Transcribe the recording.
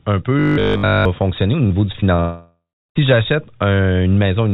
un, peu de comment ça va fonctionner au niveau du financement. Si j'achète une maison